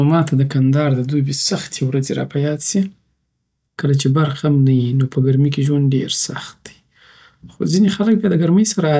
دماته د کندهار د دوبي سختې ورځې راپه یاد سی کله چی برق هم نه یی نو په ګرمی کی ژوند ډیر سخت دی خو ځنی خلک بیا د ګرمی سره